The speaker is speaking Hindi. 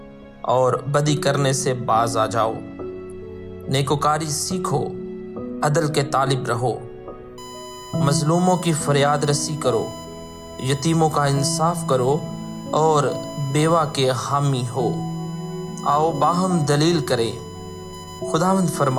और बदी करने से बाज आ जाओ नेकोकारी सीखो अदल के तालिब रहो मजलूमों की फरियाद रसी करो यतीमों का इंसाफ करो और बेवा के हामी हो आओ बाहम दलील करें खुदावंद